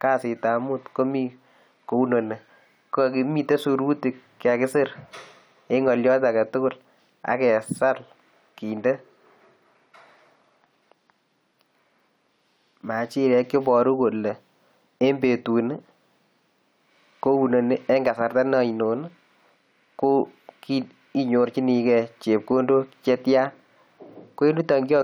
kassit ab muut komii kounono miten sirutiik che kakisiir eng ngalyaat age tugul agesaal kindee majireek chebaruu kole en betuut ni ko inoni en kasarta aino ii ko inyorjinikei chepkondook chetyaan ko en yutoon